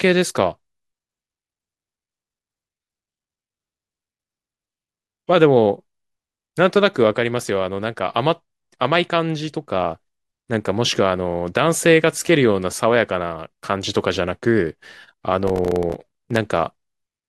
系ですか。まあでも、なんとなくわかりますよ。あの、なんか甘、甘い感じとか、なんかもしくはあの、男性がつけるような爽やかな感じとかじゃなく、あの、なんか、